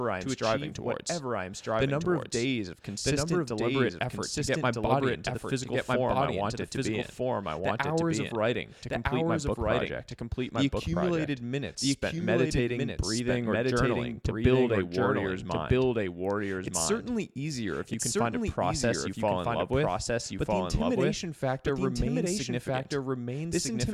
to achieve whatever I am striving towards. The number of days of consistent, deliberate effort to get my body into the physical form I want it to be in, the hours of writing to complete my book project, the accumulated minutes spent meditating, breathing, or journaling to build a warrior's mind. It's certainly easier if you can find a process you fall in love with but the intimidation factor remains significant.